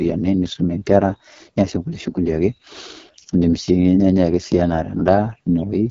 iropiani nisumie nkera, niasie nkulie shughuli ake indim sii ninyanya ake sii ena endaa, neeku